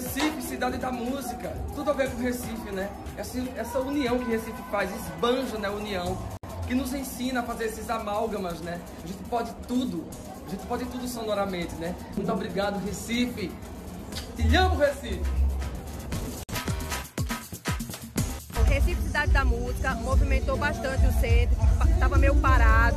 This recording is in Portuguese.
Recife, cidade da música, tudo a ver com Recife, né? Essa, essa união que Recife faz, esbanja, né? União, que nos ensina a fazer esses amálgamas, né? A gente pode tudo, a gente pode tudo sonoramente, né? Muito obrigado, Recife! Te amo, Recife! Recife Cidade da Música movimentou bastante o centro, estava meio parado